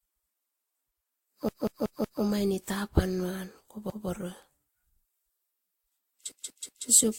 Omain itapanuan koporio sisiupam